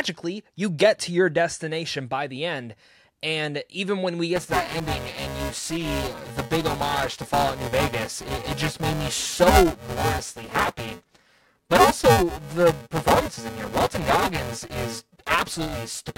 magically you get to your destination by the end. And even when we get to that ending and you see the big homage to Fallout New Vegas, it, it just made me so gloriously happy. But also the performances in here. Walton Goggins is absolutely